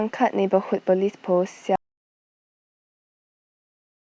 Changkat Neighbourhood Police Post Seah